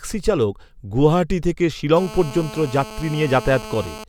Taxi চালক গুয়াহাটি থেকে শিলং পর্যন্ত যাত্রী নিয়ে যাতায়াত করে।